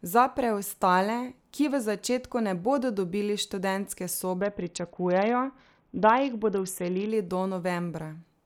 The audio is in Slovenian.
Za preostale, ki v začetku ne bodo dobili študentske sobe, pričakujejo, da jih bodo vselili do novembra.